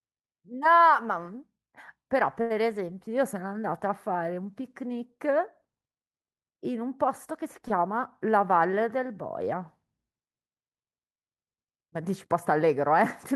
no, ma... Però, per esempio, io sono andata a fare un picnic in un posto che si chiama La Valle del Boia. Ma dici posto allegro, eh?